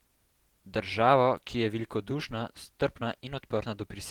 Državo, ki je velikodušna, strpna in odprta do